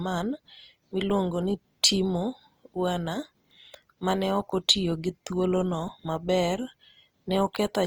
miluongo ni Timo Werner ma ne ok otiyo gi thuolono maber - ne oketho